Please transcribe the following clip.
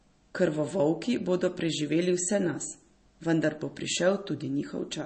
Krvovolki bodo preživeli vse nas, vendar bo prišel tudi njihov